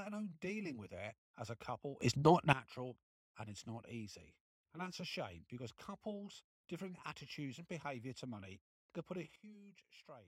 alone dealing with it as a couple, is not natural and it's not easy. And that's a shame because couples' differing attitudes and behaviour to money could put a huge strain